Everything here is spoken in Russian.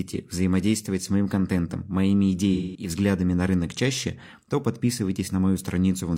взаимодействовать с моим контентом, моими идеями взглядами на рынок чаще, то подписывайтесь на мою страницу в